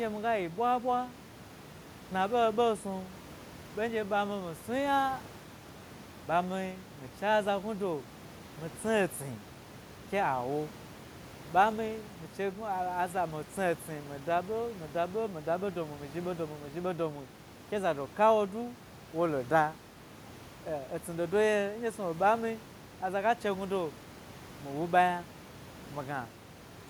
mi ga yi ɓwaɓwa tna ɓeɓe snu bendye ba mi mi snu ba mi mi che aza gnudo mi tshi etsni ke a wo ba mi mi chegnu aza mi tsni etsni mi da ɓe mi ɓa ɓe mi da ɓe mi da bedo mu mi zhi bedo mu mi zhi ɓedo mu ke zado ka wo du wo lo da, tsni dodo yio ndye snu wo ɓa mi aza ga chegnudo mi wu ɓa yna mi migna ndye